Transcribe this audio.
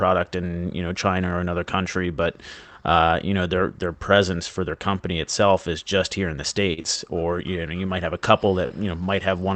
product in you know China or another country, but uh, you know their their presence for their company itself is just here in the states, or you know you might have a couple that you know might have one